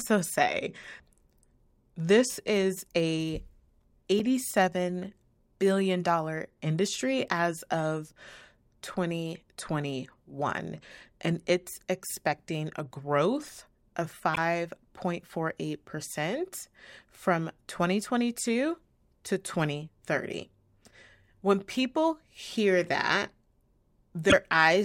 also say this is a 87 billion dollar industry as of 2021 and it's expecting a growth of 5.48% from 2022 to 2030. When people hear that, their eyes